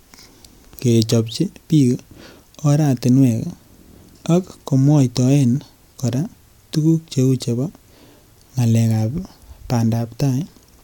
kechopchi bik oratinwek ok komwoitoen koraa tuguk cheu chebo ngalekab bandaitaa